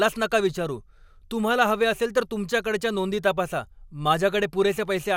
मलाच नका विचारू. तुम्हाला हवे असेल तर तुमच्याकडच्या नोंदी तपासा. माझ्याकडे पुरेसे पैसे